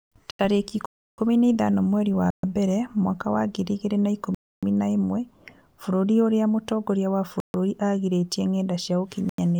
tarĩki ikũmi na ithano mweri wa mbere mwaka wa ngiri igĩrĩ na ikũmi na ĩmwe Bũrũri ũrĩa mũtongoria wa bũrũri aagirĩtie ngenda cia ũkinyanĩria